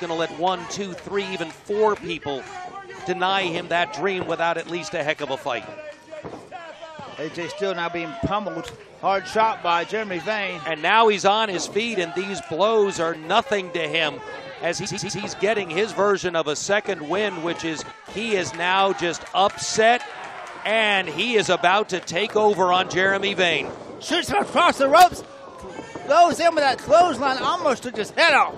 going to let one, two, three, even four people deny him that dream without at least a heck of a fight. AJ Steele now being pummeled. Hard shot by Jeremy Vain. And now he's on his feet, and these blows are nothing to him as he's getting his version of a second win, which is he is now just upset and he is about to take over on Jeremy Vain. Shoots him across the ropes, goes in with that clothesline, almost took his head off.